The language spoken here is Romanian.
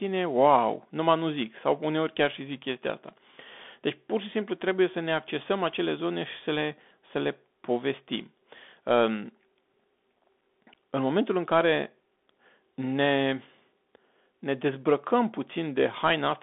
tine, wow, numai nu zic, sau uneori chiar și zic chestia asta. Deci pur și simplu trebuie să ne accesăm acele zone și să le, să le povestim. Um, în momentul în care ne, ne dezbrăcăm puțin de haina asta